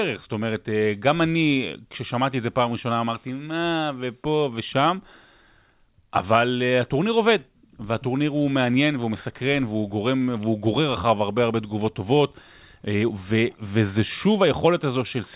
דרך, זאת אומרת, אה, גם אני, כששמעתי את זה פעם ראשונה, אמרתי, מה, ופה ושם, אבל אה, הטורניר עובד, והטורניר הוא מעניין והוא מסקרן והוא, גורם, והוא גורר אחריו הרבה הרבה תגובות טובות, ו, וזה שוב היכולת הזו של